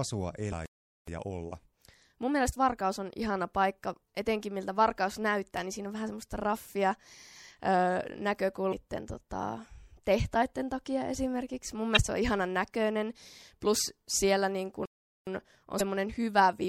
asua, elää ja olla? Mun mielestä Varkaus on ihana paikka, etenkin miltä Varkaus näyttää, niin siinä on vähän semmoista raffia öö, näkökulmaa niiden tota, tehtaiden takia esimerkiksi. Mun mielestä se on ihanan näköinen, plus siellä niin kun on semmoinen hyvä